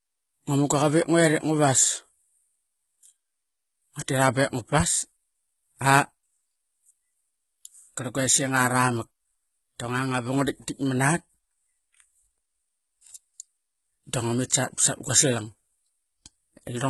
ngua mugu a qavap ip nguet ip nguaras nguatitra bep ngua pas aa qar quessinga a tramak da nguang aa ba ngua ditit manat da ngua mit satt pasavat gua salang dap lirangu